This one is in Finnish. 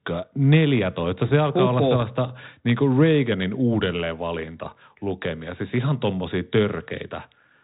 14. Se alkaa Oho. olla sellaista niin kuin Reaganin uudelleenvalinta lukemia. Siis ihan tommosia törkeitä